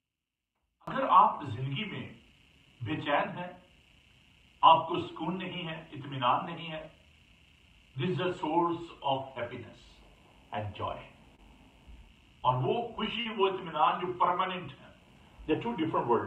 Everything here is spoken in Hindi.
अगर आप जिंदगी में बेचैन है आपको सुकून नहीं है इतमान नहीं है this the source of happiness and joy और वो खुशी वो इतमान जो परमानेंट है द टू डिफरेंट वर्ड